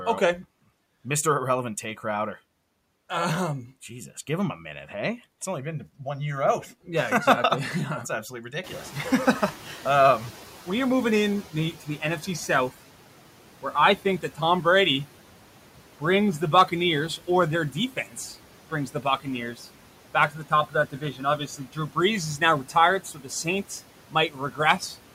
okay. Mr. Irrelevant Tae Crowder. Um, Jesus, give him a minute, hey? It's only been one year out. Yeah, exactly. That's absolutely ridiculous. um, we are moving in Nate, to the NFC South, where I think that Tom Brady brings the Buccaneers or their defense brings the Buccaneers back to the top of that division. Obviously, Drew Brees is now retired, so the Saints might regress.